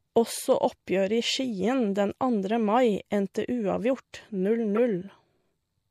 Også oppgjøret i Skien den 2. mai endte uavgjort, 0-0.